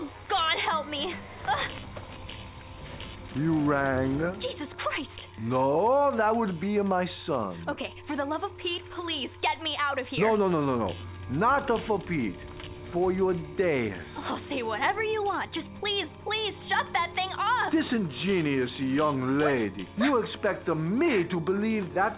God help me. Ugh. You rang? Jesus Christ! No, that would be my son. Okay, for the love of Pete, please get me out of here. No, no, no, no, no. Not for Pete. For your days. Oh, say whatever you want. Just please, please shut that thing off. Disingenuous young lady. What? You expect me to believe that